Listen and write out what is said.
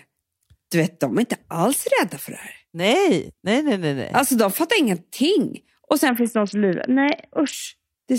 du vet, de är inte alls rädda för det här. Nej, nej, nej. nej, nej. Alltså de fattar ingenting. Och sen finns det någon som livar. Nej, usch. Det är